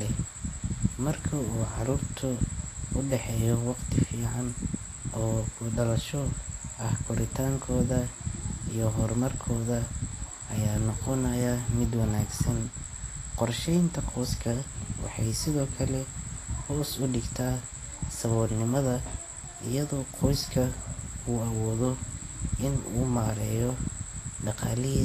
leh. Marka uu carruurta u dhaxeeyo waqti ku filan oo kala dhalasho ah, koritaankooda iyo horumarkooda ayaa noqonaya mid wanaagsan. Qorsheynta qoyska waxay sidoo kale hoos u dhigtaa saboolnimada iyadoo qoyska uu awoodo in uu maareeyo dhaqaalihiisa.